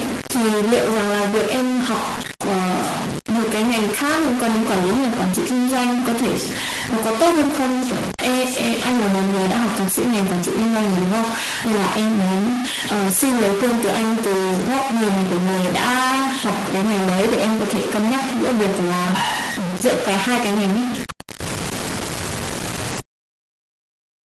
Thì liệu rằng là việc em học ờ, một cái ngành khác liên quan đến quản lý nhà quản trị kinh doanh có thể nó có tốt hơn không? Kiểu, e, e, anh là một người đã học thạc sĩ ngành quản trị kinh doanh rồi đúng không? Nên là em muốn ờ, xin lời khuyên từ anh từ góc nhìn của người đã học cái ngành đấy để em có thể cân nhắc giữa việc là giữa cái hai cái ngành ấy.